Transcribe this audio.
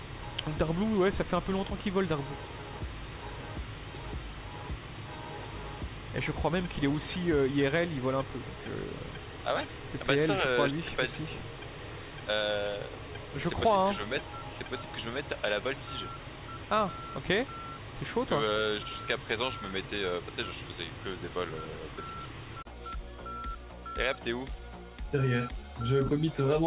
Donc ouais, ça fait un peu longtemps qu'il vole Darblou. Et je crois même qu'il est aussi euh, IRL, il vole un peu. Euh, ah ouais ah bah PPL, je euh, crois lui je crois. Hein. C'est possible que je me mette à la voltige. Ah, ok. C'est chaud Parce toi. jusqu'à présent, je me mettais. tu sais, je faisais que des vols aquatiques. Et là, t'es où Derrière. Je commit vraiment